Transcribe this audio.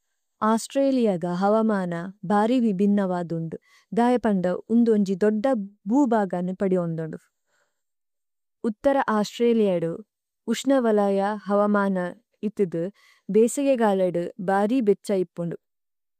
Australia ദ ഹവമന ബാരി വിബിന്നവദുന്ദു। ദയപന്ദു ഉന്ദുന്ജി ദോദ്ദ ബു ബഗനു പദിഓന്ദുന്ദു। ഉത്തര ഔസ്ത്രലിഅ ദു ഉശ്ന വലയ ഹവമന ഇത്ഥിദു ബേസിഗേ ഗലദു ബാരി ബേച്ഛ ഇപ്പുനു।